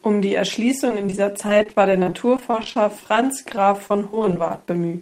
Um die Erschließung in dieser Zeit war der Naturforscher Franz Graf von Hohenwart bemüht.